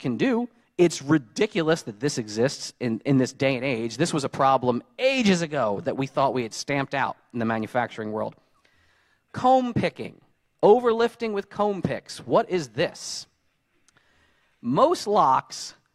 can do. It's ridiculous that this exists in, in this day and age. This was a problem ages ago that we thought we had stamped out in the manufacturing world. Comb picking, overlifting with comb picks. What is this? Most locks